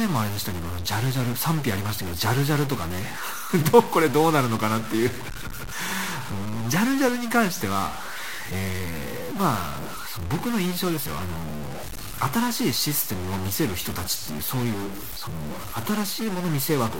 年もあれでしたけど、ジャルジャル、賛否ありましたけど、ジャルジャルとかね、どこれどうなるのかなっていううん。ジャルジャルに関しては、ええー、まあ、その僕の印象ですよ。あの、新しいシステムを見せる人たちっていう、そういう、その、新しいもの見せ枠